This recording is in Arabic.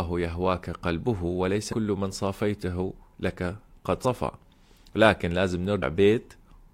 يهواك قلبه وليس كل من صافيته لك قد صفى لكن لازم نرجع بيت